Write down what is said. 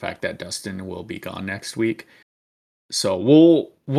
fact that Dustyn will be gone next week. So we'll